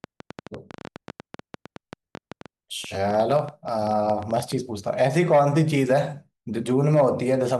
चलो आ, मस्त चीज पूछता हूँ ऐसी कौन सी चीज है जो जून में होती है